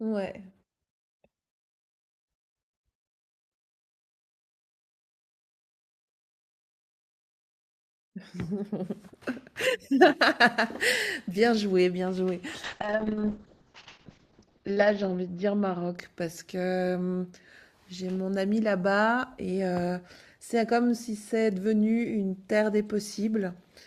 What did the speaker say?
Ouais. Bien joué, bien joué. Hem, là, j'ai envie de dire Maroc parce que, hem, j'ai mon ami là-bas et heu, c'est comme si c'est devenu une terre des possibles.